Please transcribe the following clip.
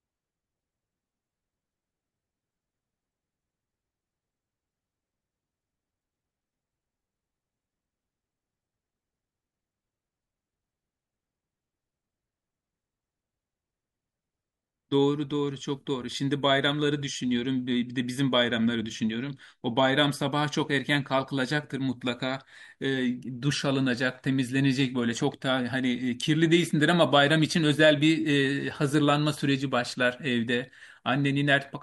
Doğru doğru çok doğru. Şimdi bayramları düşünüyorum. Bir bir de bizim bayramları düşünüyorum. O bayram sabahı çok erken kalkılacaktır mutlaka. Ee, duş alınacak, temizlenecek böyle çok da hani e, kirli değilsindir ama bayram için özel bir e, hazırlanma süreci başlar evde. Annen iner